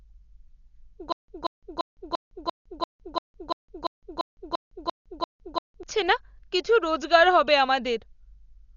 হচ্ছে না কিছু রোজগার হবে আমাদের।